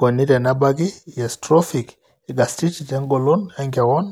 eikoni tenebaki eatrophic egastiritis engolon enkewon